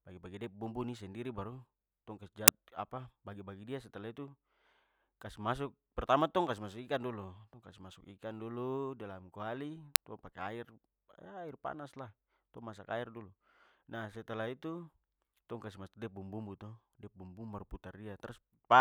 Bagi-bagi de pu bumbu nih sendiri baru tong kasih apa bagi-bagi dia setelah itu, kasih masuk pertama tu kasih masuk ikan dulu, kasih masuk ikan dulu dalam kuali trus pake air ya air panas lah tong masak air dulu. Nah setelah itu, tong kasih masuk de pu bumbu-bumbu to trus putar dia